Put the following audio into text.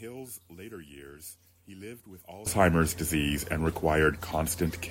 Hill's later years, he lived with Alzheimer's disease and required constant